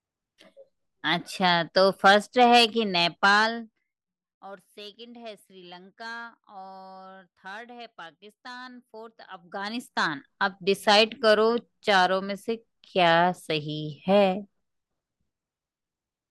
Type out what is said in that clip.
अच्छा तो फर्स्ट है कि नेपाल और सेकंड है श्रीलंका और थर्ड है पाकिस्तान फोर्थ अफगानिस्तान अब डिसाइड करो चारों में से क्या सही है